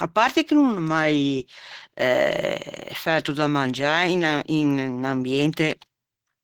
À parte che no ò mai fæto da mangiâ in ambiente